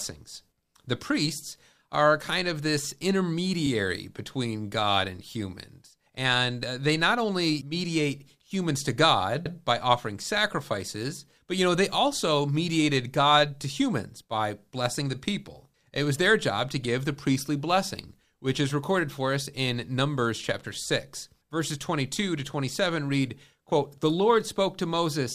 blessings. The priests are kind of this intermediary between God and humans. And uh, they not only mediate humans to God by offering sacrifices, but you know, they also mediated God to humans by blessing the people. It was their job to give the priestly blessing, which is recorded for us in Numbers chapter 6. Verses 22 to 27 read, quote, The Lord spoke to Moses,